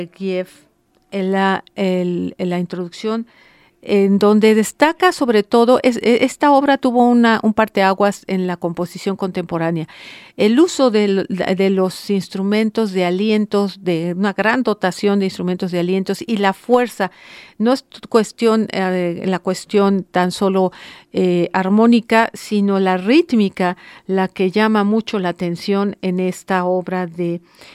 Gergiev en la, la introducción en donde destaca sobre todo, e, esta obra tuvo una, un parteaguas en la composición contemporánea. El uso de, los instrumentos de alientos, de una gran dotación de instrumentos de alientos y la fuerza no es cuestión, eh, la cuestión tan solo eh, armónica, sino la rítmica, la que llama mucho la atención en esta obra de